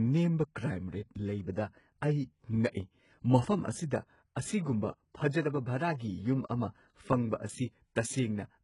ꯅꯦꯝꯕ crime rate ꯂꯩꯕꯗ ꯑꯩ ꯉꯛꯢ꯫ ꯃꯐꯝ ꯑꯁꯤꯗ ꯑꯁꯤꯒꯨꯝꯕ ꯐꯖꯔꯕ ꯚꯔꯥꯒꯤ ꯌꯨꯝ ꯑꯃ ꯐꯪꯕ ꯑꯁꯤ ꯇꯁꯦꯡꯅ